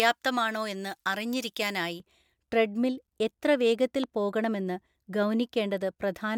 പര്യാപ്തമാണോ എന്ന് അറിഞ്ഞിരിക്കാനായി ട്രെഡ്‌മിൽ എത്ര വേഗത്തിൽ പോകണമെന്ന് ഗൗനിക്കേണ്ടത് പ്രധാനമാണ്.